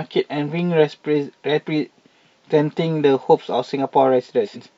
market and rings representing the hopes of Singapore residents